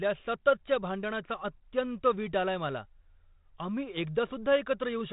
सततच्या भांडणाचा अत्यंत वीट आलाय मला. आम्ही एकदासुद्धा एकत्र येऊ